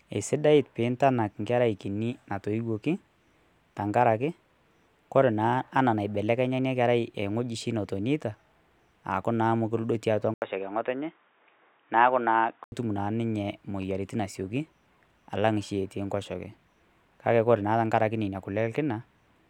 eisidai pintanak nkerai kinii natoiwakii tankarakee kore naa anaa naibelekenya inia kerai nghojii shii notoneitaa aaaku naa mokuree etii atua nkosheke ee nghotenyee naaku naa kotum naa ninyee moyaritin asiokii alang shii etii nkoshee kakee kore naa tankarakee nenia kulee ee lkinaa